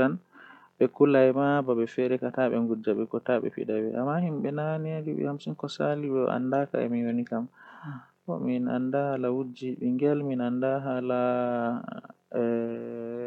temerre